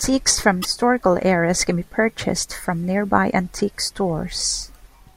Antiques from historical eras can be purchased from nearby antique stores.